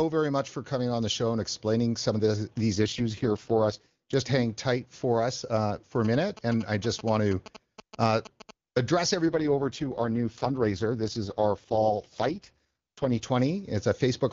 very much for coming on the show and explaining some of the, these issues here for us. Just hang tight for us uh, for a minute. And I just want to uh, address everybody over to our new fundraiser. This is our fall fight 2020. It's a Facebook